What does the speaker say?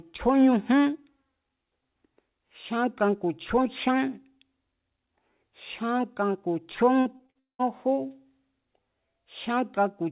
tjíón ñujún, jyán kan ku̱ tjíón jyan, jyán kan ku̱ tjíón jó, jyán kan ku̱